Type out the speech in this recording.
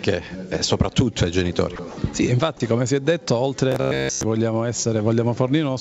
e eh, soprattutto ai genitori. Sì, infatti come si è detto, oltre ai ragazzi vogliamo, essere, vogliamo fornire uno